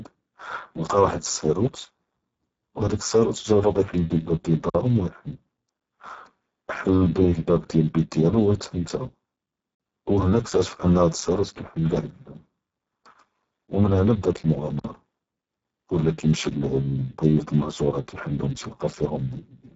לקא וחד אלסארוט ו חדאק אלסארוט ג’רב יחל ביה באב דיאל דרהם ו יחל חל ביה אלבאב דיאל אלבית דיאלו ו תנטא, ו האנא כתאשעף האד אלסארוט יחל קואע אלבייבאן, ו מן האנא בדאת אלמע’אמרה, ולא כימש’י אלביות אלמהג’ורה כיהלום כילקא פיהום,